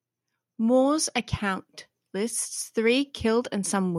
Moore's account lists three killed and some